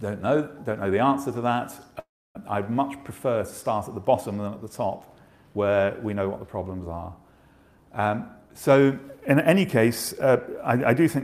don't know, don't know the answer to that. I'd much prefer to start at the bottom than at the top, where we know what the problems are. Um, so in any case, uh, I, I, do think